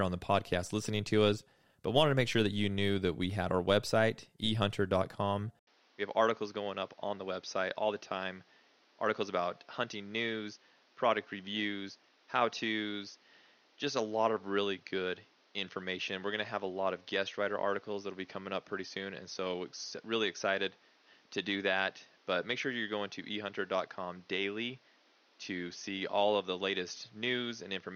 on the podcast listening to us but wanted to make sure that you knew that we had our website, ehunter.com. We have articles going up on the website all the time articles about hunting news, product reviews, how to's, just a lot of really good information. We're going to have a lot of guest writer articles that'll be coming up pretty soon. And so, really excited to do that. But make sure you're going to ehunter.com daily to see all of the latest news and